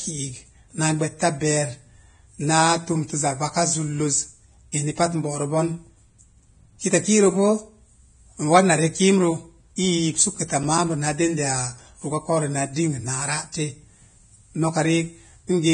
ki naa gbəta be̱e̱r na̱a̱ tumtuma gbaka zukoz eni pat n go'ro gon, kita kirə bo wáz na rək kiimrə. ii i yipsu kəta ma̱a̱mrət naa dendiya ru'ka ko̱o̱urou naa dingət, na̱a̱ rá'tə noka riꞌik n